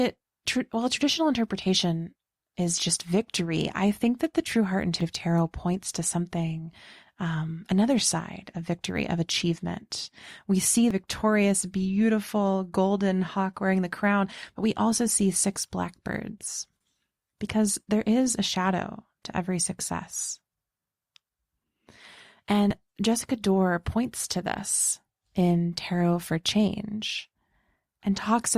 the tr- while traditional interpretation is just victory, I think that the True Heart Intuitive Tarot points to something, um, another side of victory, of achievement. We see victorious, beautiful, golden hawk wearing the crown, but we also see six blackbirds because there is a shadow to every success. And Jessica Dore points to this in Tarot for Change and talks